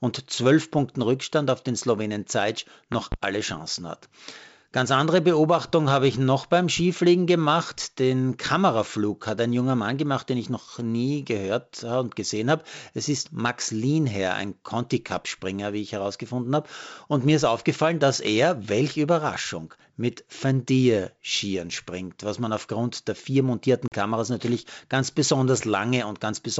und zwölf Punkten Rückstand auf den Slowenen Zeitsch noch alle Chancen hat. Ganz andere Beobachtung habe ich noch beim Skifliegen gemacht. Den Kameraflug hat ein junger Mann gemacht, den ich noch nie gehört und gesehen habe. Es ist Max Lienherr, ein Conti-Cup-Springer, wie ich herausgefunden habe. Und mir ist aufgefallen, dass er, welch Überraschung, mit Fendir-Skiern springt, was man aufgrund der vier montierten Kameras natürlich ganz besonders lange und ganz